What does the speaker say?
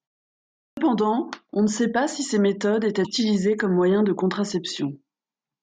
Cependant on ne sait pas si ces méthodes étaient utilisées comme moyen de contraception.